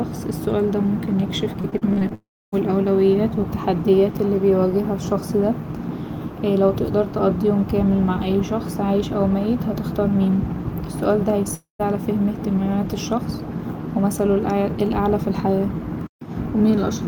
السؤال ده ممكن يكشف كتير من والأولويات والتحديات اللي بيواجهها الشخص ده، لو تقدر تقضي يوم كامل مع أي شخص عايش أو ميت هتختار مين؟ السؤال ده هيساعد على فهم اهتمامات الشخص ومثله الأعلى في الحياة ومين الأشخاص